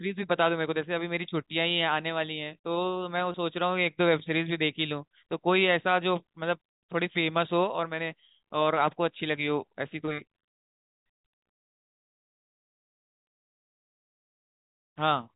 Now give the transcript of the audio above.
series भी बता दो मेरे को जैसे अभी मेरी छुट्टियां ही हैं, आने वाली हैं तो मैं वो सोच रहा हूँ कि एक दो वेब सीरीज भी देख ही लूँ तो कोई ऐसा जो मतलब थोड़ी फेमस हो और मैंने और आपको अच्छी लगी हो ऐसी कोई हाँ